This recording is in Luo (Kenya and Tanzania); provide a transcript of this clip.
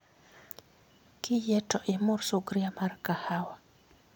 Kiyie to imur sugria mar kahawa